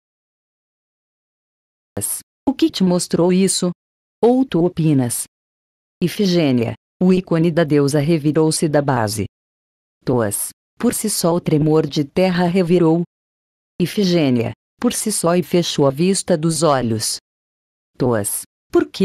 Toas, o que te mostrou isso? Ou tu opinas? Ifigênia, o ícone da deusa revirou-se da base, Toas, por si só o tremor de terra revirou. Ifigênia, por si só e fechou a vista dos olhos. Toas, por quê?